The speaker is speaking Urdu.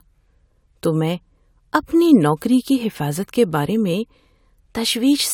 تو میں اپنی نوکری کی حفاظت کے بارے میں تشویش